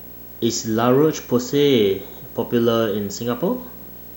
IS La Roche Porsay Popular in Singapore